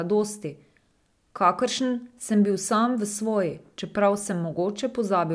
mladosti, kakršen sem bil sam v svoji, čeprav sem mogoče pozabil